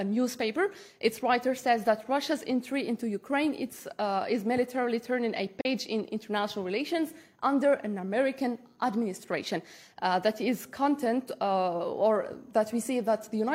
newspaper. Its writer says that Russia's entry into Ukraine uh, is militarily turning a page in international relations under an American administration. Uh, that is content, uh, or that we see that the United